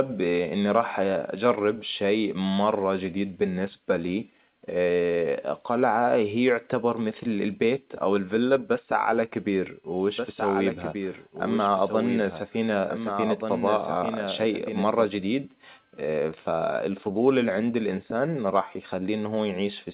إني راح أجرب شي مره جديد بالنسبه لي, القلعه هي يعتبر مثل البيت او الفله بس علي كبير وش بسوي لها؟ اما أظن سفينه فضاء شئ مره جديد. فالفضول عند الانسان راح يخليه يعيش في